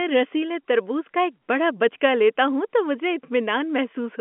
رسیلے تربوز کا ایک بڑا بچکا لیتا ہوں تو مجھے اطمینان محسوس